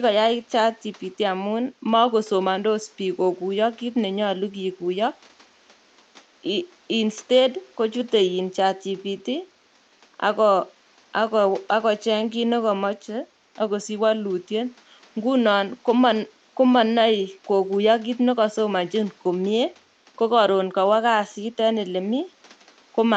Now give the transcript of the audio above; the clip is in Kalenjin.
Kikoyait chatgtp amun mekosomondos biik kokuyo kit nenyolu kokuyo instead kochute chatgtp ako ako akocheng' kit nekomoche akosich wolutiet, ngunon komo komonoe kit nekosomonji komie kokoron kowo kazit en elemi koma